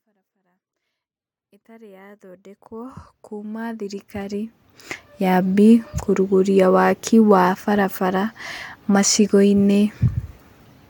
barabara ĩtarĩ ya thondekwo, kuuma thirikari yambie, kũrũgũria waaki wa barabara, macigo-inĩ